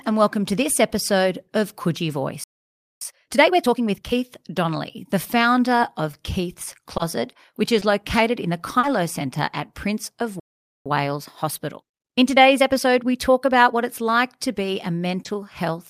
and welcome to this episode of Coogee Voice. Today, we're talking with Keith Donnelly, the founder of Keith's Closet, which is located in the Kylo Centre at Prince of Wales Hospital. In today's episode, we talk about what it's like to be a mental health